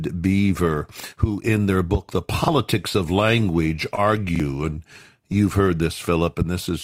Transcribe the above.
Beaver, who in their book, The Politics of Language, argue and You've heard this, Philip, and this is